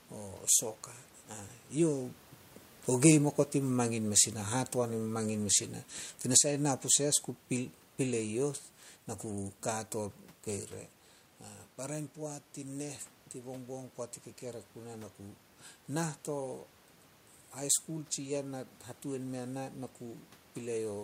soka. Yo hahatoan i mamangin mes ina. Tanasah ena pose as ku pil- pilei youh. Na ku ka a to kei re. Para in poat tin neh, tin bongbong poat i kekerek puna, na ku nah to hai skul tsi yah hatuan mea na, na ku pilei yo